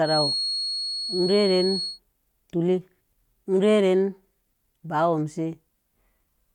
nasarawo, ire rən tulin, i ren rən ba'awumse.